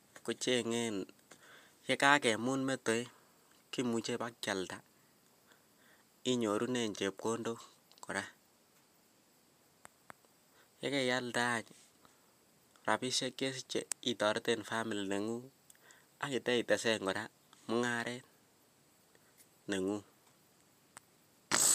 kicheng'en yekakemut metoek kimuche ibakialda inyorunen chepkondok kora, yekeialde any rabishek chesiche itoreten family neng'ung ak iteitesen mung'aret neng'ung,